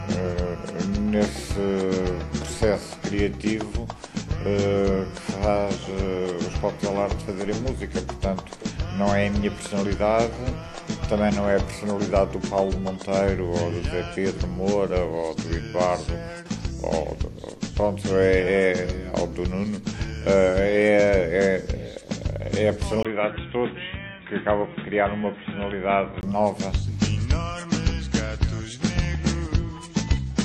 nesse processo criativo eh, que faz os pop de arte fazerem música. Portanto, não é a minha personalidade, também não é a personalidade do Paulo Monteiro ou do Zé Pedro Moura ou do Eduardo ou do, pronto, é, é, ou do Nuno, é, é, é a personalidade de todos acaba por criar uma personalidade nova.